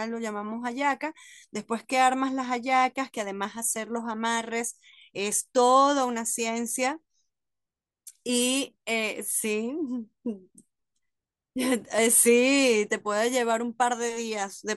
lo llamamos hallaca, después que armas las hallacas, que además hacer los amarres es toda una ciencia. Y eh, sí, Eh, Sí, te puede llevar un par de días de